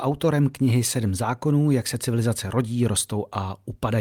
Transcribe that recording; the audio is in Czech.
autorem knihy Sedm zákonů, jak se civilizace rodí, rostou a upadají.